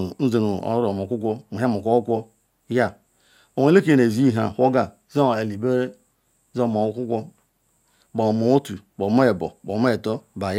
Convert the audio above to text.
oro-omuokulukwo muhiamaja okwukwo ya, oweze eleke nezi ha whorga zi elebenere zi omu okwukwo bemuo otu bemoo ebu bemuo etor beya